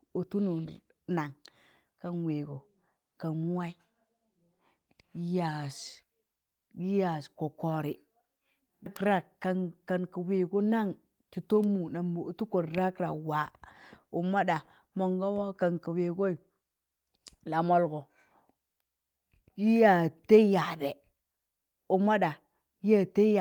atụnọn waị kan wẹẹga ka mụwaị kị yaaj kokori kan ka wẹẹgọ nan tị tọm mụ nam mụ ọtụkọn rẹgragwa, ụmmọ ɗa? mọga kan ka, wẹẹgoị lamọlgọ kị yaaj tẹị yaabẹ ukmo ɗa? kị yaaj tẹị